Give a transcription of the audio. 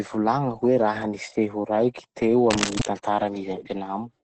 mivolagna hoe raha-niseho raiky teo amy gny tantaran'i Vietnam?